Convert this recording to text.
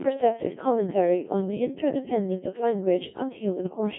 perceptive commentary on the interdependence of language and human